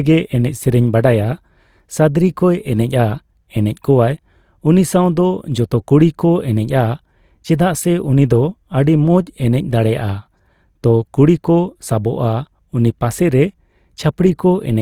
ᱨᱮᱜᱮᱭ ᱮᱱᱮᱡ ᱥᱮᱨᱮᱧ ᱵᱟᱲᱟᱭᱟ᱾ ᱥᱟᱫᱨᱤ ᱠᱚᱭ ᱮᱱᱮᱡᱼᱟ, ᱮᱱᱮᱡ ᱠᱚᱣᱟᱭ᱾ ᱩᱱᱤ ᱥᱟᱣ ᱫᱚ ᱡᱚᱛᱚ ᱠᱩᱲᱤ ᱠᱚ ᱮᱱᱮᱡᱼᱟ, ᱪᱮᱫᱟᱜ ᱥᱮ ᱩᱱᱤ ᱫᱚ ᱟᱹᱰᱤ ᱢᱚᱸᱡ ᱮᱱᱮᱡ ᱫᱟᱲᱮᱭᱟᱜᱼᱟ᱾ ᱛᱚ ᱠᱩᱲᱤ ᱠᱚ ᱥᱟᱵᱚᱜᱼᱟ ᱩᱱᱤ ᱯᱟᱥᱮ ᱨᱮ᱾ ᱪᱷᱟᱹᱯᱲᱤ ᱠᱚ